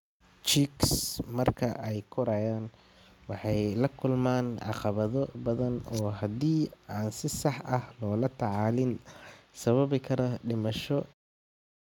Chicks marka ay korayaan, waxay la kulmaan caqabado badan oo haddii aan si sax ah loola tacaalin sababi kara dhimasho ama